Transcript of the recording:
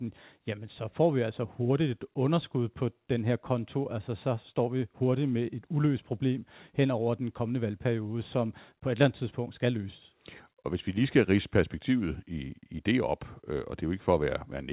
jamen så får vi altså hurtigt et underskud på den her konto. Altså så står vi hurtigt med et uløst problem hen over den kommende valgperiode, som på et eller andet tidspunkt skal løses. Og hvis vi lige skal rise perspektivet i, i det op, øh, og det er jo ikke for at være, være